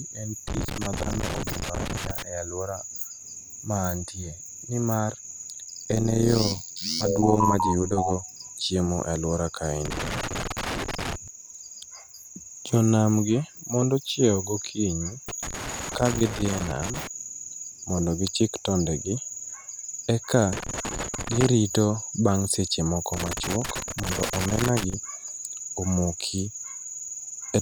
en tich ma dhano ogeno ahinya e alwora ma antie. Ni mar en e yo maduong' ma ji yudogo chiemo e alwora kaendi. Jonam gi mondo chiewo gokinyi ka gidhi e nam mondo gichik tonde gi. Eka girito bang' seche moko machwok mondo omena gi omoki e